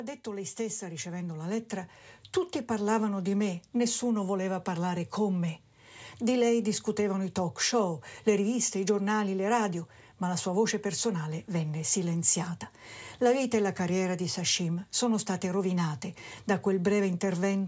detto lei stessa ricevendo la lettera, tutti parlavano di me, nessuno voleva parlare con me. Di lei discutevano i talk show, le riviste, i giornali, le radio, ma la sua voce personale venne silenziata. La vita e la carriera di Sashim sono state rovinate da quel breve intervento